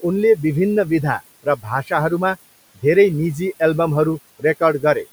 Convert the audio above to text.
उनले विभिन्न विधा र भाषाहरूमा धेरै निजी एल्बमहरू रेकर्ड गरे।